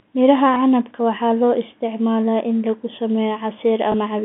Miraha canabka waxaa loo isticmaalaa in lagu sameeyo casiir ama